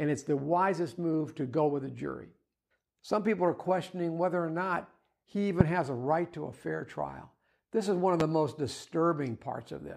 and it's the wisest move to go with a jury. Some people are questioning whether or not he even has a right to a fair trial. This is one of the most disturbing parts of